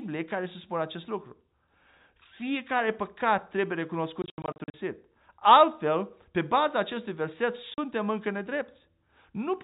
Biblie care să spună acest lucru. Fiecare păcat trebuie recunoscut și mărturisit. Altfel, pe baza acestui verset, suntem încă nedrepți. Nu